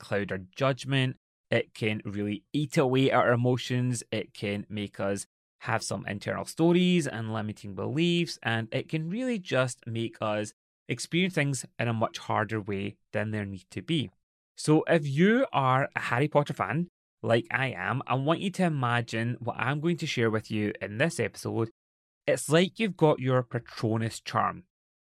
cloud our judgment, it can really eat away at our emotions. It can make us have some internal stories and limiting beliefs. And it can really just make us experience things in a much harder way than there need to be. So if you are a Harry Potter fan, like I am, I want you to imagine what I'm going to share with you in this episode. It's like you've got your Patronus charm.